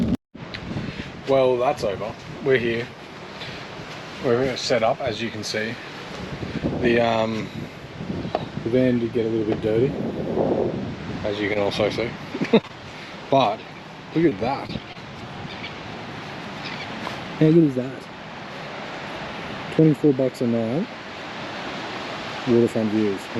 Well, that's over. We're here. We're set up, as you can see. The, um, the van did get a little bit dirty, as you can also see. but, look at that. How good is that? 24 bucks a night. Waterfront views, I